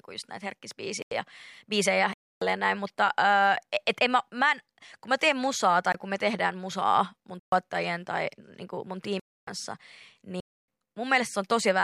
just näitä herkkisbiisiä ja biisejä tälleen näin, mutta äh, et en mä, mä en, kun mä teen musaa tai kun me tehdään musaa mun tuottajien tai niinku mun tiimin kanssa, niin mun mielestä se on tosi